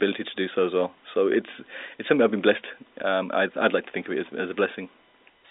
ability to do so as well. So it's it's something I've been blessed. Um, I'd, I'd like to think of it as, as a blessing.